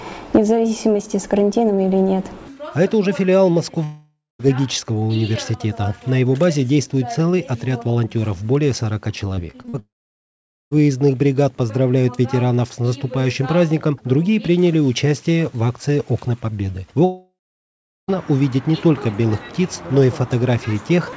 не зависимости с карантином или нет. А это уже филиал Московского педагогического университета. На его базе действует целый отряд волонтеров, более 40 человек. Пока выездных бригад поздравляют ветеранов с наступающим праздником, другие приняли участие в акции «Окна Победы». В можно увидеть не только белых птиц, но и фотографии тех,